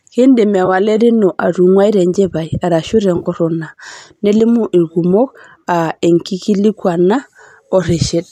Kindim ewalet ino atunguai tenchipai arashu te nkuruna nelimu ilkumok a enkikilikwana oreshet.